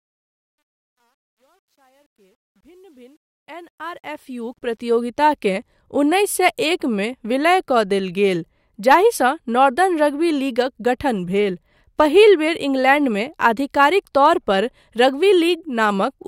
Lancashire आ Yorkshire के भिन्न भिन्न एनआरएफयूक प्रतियोगिताकेँ उन्नैस सए एक मे विलय कऽ देल गेल जाहिसँ नॉर्दन रग्बी लीगक गठन भेल, पहिल बेर इंग्लैंडमे आधिकारिक तौर पर रग्बी लीग नामक